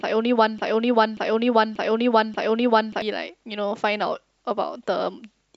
slowly like you know find out about the